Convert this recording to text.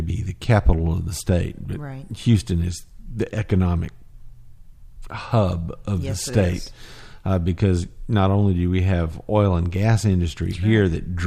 be the capital of the state, but right. Houston is the economic hub of yes, the state uh, because not only do we have oil and gas industry That's here right. that